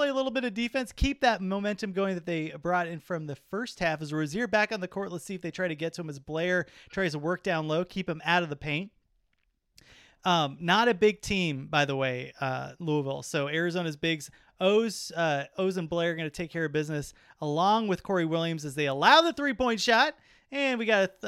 a little bit of defense, keep that momentum going that they brought in from the first half. As Rozier back on the court, let's see if they try to get to him as Blair tries to work down low, keep him out of the paint. Um, not a big team, by the way, uh, Louisville. So Arizona's bigs, Owes, uh, Owes and Blair are going to take care of business along with Corey Williams as they allow the three point shot. And we got a, th-